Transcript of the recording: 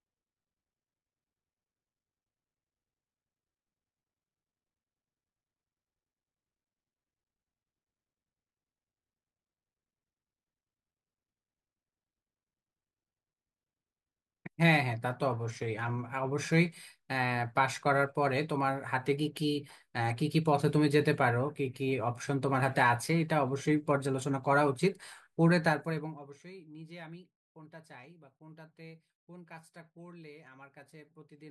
হ্যাঁ হ্যাঁ তা তো অবশ্যই আম- অবশ্যই আহ, পাশ করার পরে তোমার হাতে কি কি আহ, কি কি পথে তুমি যেতে পারো কি কি অপশন তোমার হাতে আছে এটা অবশ্যই পর্যালোচনা করা উচিত করে তারপর এবং অবশ্যই নিজে আমি কোনটা চাই বা কোনটাতে কোন কাজটা করলে আমার কাছে প্রতিদিন